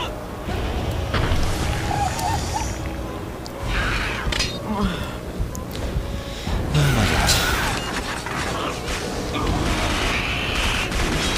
Oh my